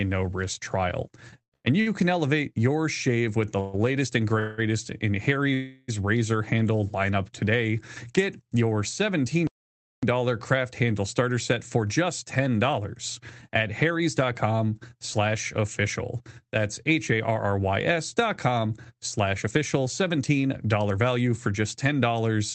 no risk trial. And you can elevate your shave with the latest and greatest in Harry's razor handle lineup today. Get your $17 craft handle starter set for just $10 at harrys.com slash official. That's H-A-R-R-Y-S dot com slash official. $17 value for just $10.